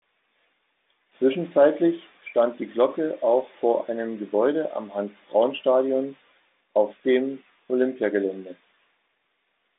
Zwischenzeitlich stand die Glocke auch vor einem Gebäude am Hanns-Braun-Stadion auf dem Olympiagelände.